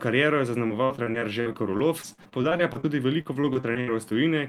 kariero je zaznamoval trener Željko Rulofs, poudarja pa tudi veliko vlogo trenerjev iz tujine,